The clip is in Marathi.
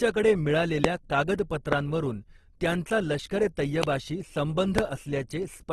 त्यांच्याकडे मिळालेल्या कागदपत्रांवरून त्यांचा लष्करे तैयबाशी संबंध असल्याचे